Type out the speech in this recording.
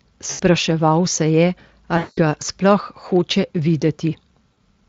Spraševal se je, ali ga sploh hoče videti.